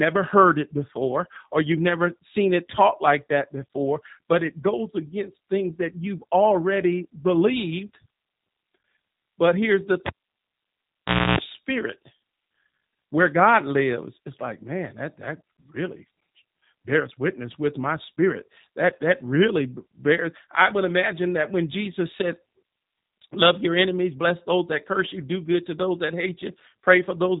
never heard it before, or you've never seen it taught like that before, but it goes against things that you've already believed. But here's the spirit, where God lives, it's like, man, that that really bears witness with my spirit. That that really bears. I would imagine that when Jesus said, Love your enemies, bless those that curse you, do good to those that hate you, pray for those